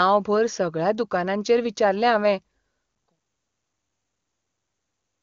गांवभर सगळ्या दुकानांचेर विचारले हांवें, कोणाकडेनूच डिशवॉशर विकपाक ना